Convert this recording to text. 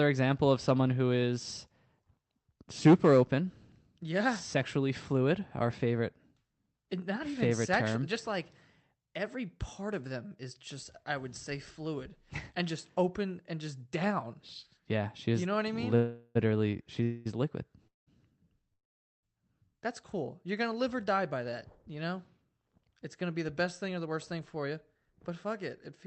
example of someone who is super open. Yeah. Sexually fluid, our favorite. not even favorite sexual, term. just like every part of them is just I would say fluid and just open and just down. Yeah, she's you know what I mean? Literally, she's liquid. That's cool. You're gonna live or die by that. You know, it's gonna be the best thing or the worst thing for you. But fuck it, it